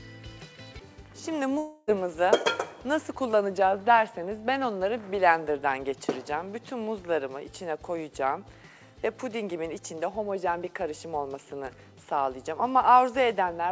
Şimdi muzlarımızı nasıl kullanacağız derseniz ben onları blenderdan geçireceğim. Bütün muzlarımı içine koyacağım ve pudingimin içinde homojen bir karışım olmasını sağlayacağım. Ama arzu edenler